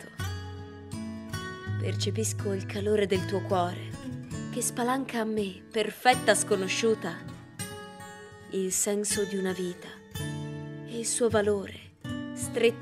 Percepisco il calore del tuo cuore che spalanca a me, perfetta sconosciuta, il senso di una vita e il suo valore ristretto